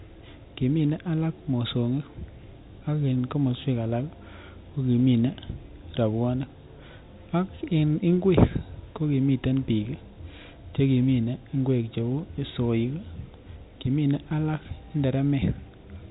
kimine alak mosogik ak en komoswek alak kokimine robwonik ak en ngwek ko kimiten biik che kimine ngwek che uu soik ii kimine alak nderemek